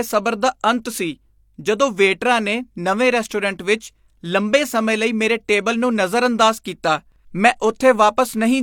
ਸਬਰ ਦਾ ਅੰਤ ਸੀ ਜਦੋਂ ਵੇਟਰਾਂ ਨੇ ਨਵੇਂ ਰੈਸਟੋਰੈਂਟ ਵਿੱਚ ਲੰਬੇ ਸਮੇਂ ਲਈ ਮੇਰੇ ਟੇਬਲ ਨੂੰ ਨਜ਼ਰਅੰਦਾਜ਼ ਕੀਤਾ। ਮੈਂ ਉੱਥੇ ਵਾਪਸ ਨਹੀਂ